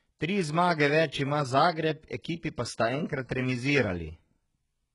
Tri zmage več ima Zagreb, ekipi pa sta enkrat remizirali.